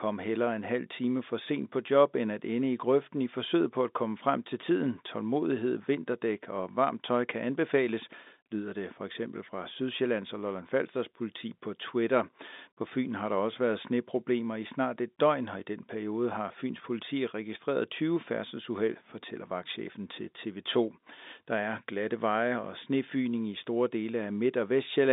Kom heller en halv time for sent på job, end at ende i grøften i forsøget på at komme frem til tiden. Tålmodighed, vinterdæk og varmt tøj kan anbefales, lyder det for eksempel fra Sydsjællands og Lolland Falsters politi på Twitter. På Fyn har der også været sneproblemer i snart et døgn, og i den periode har Fyns politi registreret 20 færdselsuheld, fortæller vagtchefen til TV2. Der er glatte veje og snefyning i store dele af Midt- og Vestjylland.